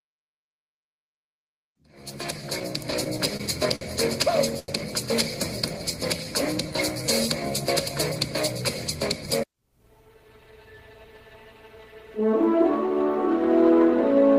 Thank you.